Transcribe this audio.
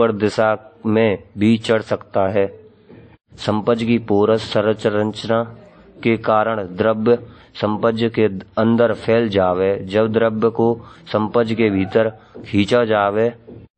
दिशा मा भी चढ़ सकता ह । सम्पज की पोरस सरस संरचना के कारण द्रब सम्पज के अंदर फल जावे। जब द्रब को सम्पज के भीतर खींचा जावे